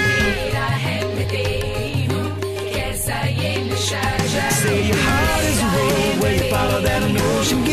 is a where you follow that emotion